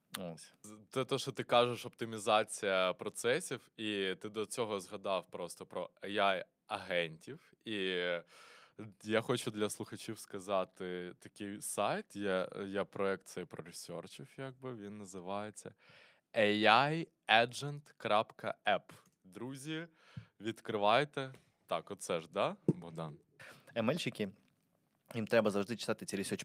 Ось. Це те, що ти кажеш, оптимізація процесів, і ти до цього згадав просто про ai агентів і. Я хочу для слухачів сказати такий сайт. Я я проект цей проресерчив, якби він називається aiagent.app. Друзі, відкривайте. Так, оце ж, да, Богдан? Емельчики. Їм треба завжди читати ці research